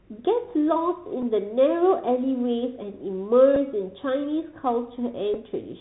get lost in the narrow alleyways and immerse in Chinese culture and tradition